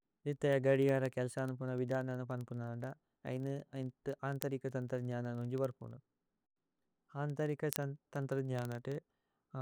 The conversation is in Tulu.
ഇഥേ ഗദിയര കേല്സന പുനു വിദന ന്ദു പന്പുനു ന। ന്ദ അന്ഥരിക തന്ത്ര ദ്ജന നുജി വര്പുനു അന്ഥരിക। തന്ത്ര ദ്ജന തു